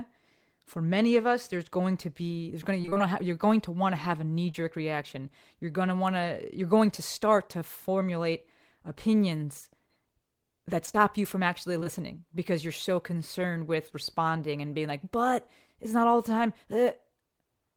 for many of us there's going to be there's going to you're going to have, you're going to want to have a knee jerk reaction. You're going to want to you're going to start to formulate opinions that stop you from actually listening because you're so concerned with responding and being like, "But it's not all the time." Ugh.